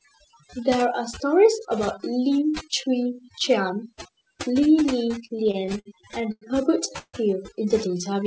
There Are stories about Lim Chwee Chian Lee Li Lian and Hubert Hill in The Database